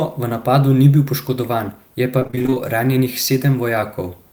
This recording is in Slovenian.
v napadu ni bil poškodovan, je pa bilo ranjenih sedem vojakov.